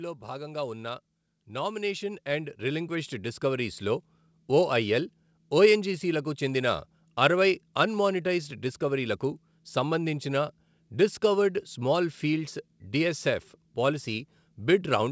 లో భాగంగా ఉన్న నామినేషన్ అండ్ రిలింక్విష్డ్ డిస్కవరీస్ లో ఒఐఎల్, ఒఎన్జిసి లకు చెందిన అరవై అన్ మానిటైజ్డ్ డిస్కవరీలకు సంబంధించిన discovered small fields DSF policy bid round